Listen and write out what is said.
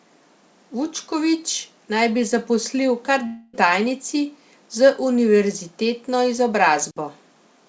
Vučković naj bi zaposlil kar tajnici z univerzitetno izobrazbo.